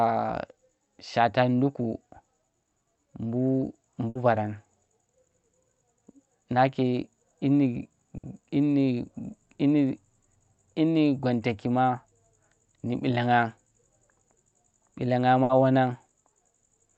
shata nduku, mbu varan nake dyi nu dyi nu dyi nu gwanta ki ma nu ɓilanga, ɓilanga ma wenang